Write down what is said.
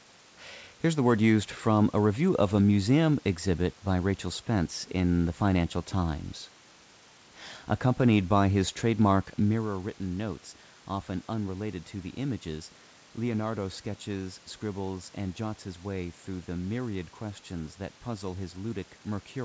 Here's the word used from a review of a museum exhibit by Rachel Spence in the Financial Times. Accompanied by his trademark mirror written notes, often unrelated to the images, Leonardo sketches, scribbles, and jots his way through the myriad questions that puzzle his ludic, mercurial